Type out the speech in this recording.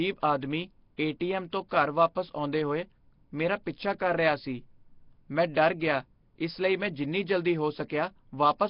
ਆਦਮੀ ATM. ਤੋਂ ਘਰ ਵਾਪਸ ਆਉਂਦੇ ਹੋਏ ਮੇਰਾ ਪਿੱਛਾ ਕਰ ਰਿਹਾ ਸੀ। ਮੈਂ ਡਰ ਗਿਆ ਇਸ ਲਈ ਮੈਂ ਜਿੰਨੀ ਜਲਦੀ ਹੋ ਸਕਿਆ ਵਾਪਸ